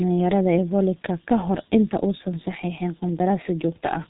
dhalinyarada ee Viola ka hor inta uusan saxiixin qandaraas joogto ah.